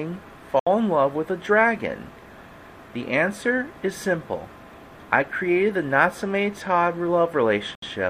fall in love with a dragon? The answer is simple. I created the Natsume Todd love relationship.